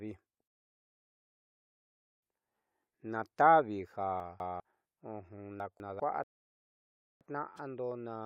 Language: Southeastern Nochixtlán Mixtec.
naata'avi jo naadaakua'atna'ando na